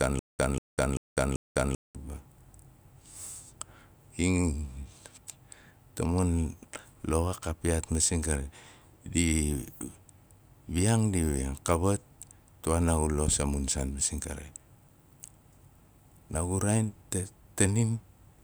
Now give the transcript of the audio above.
ing tamon loxo ka piyaat masing kari. di wiyaang di kawat tu waa naagu los a mun saan masing kari. Naagu vaain tanin